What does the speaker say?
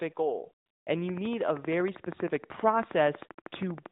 goal. And you need a very specific process to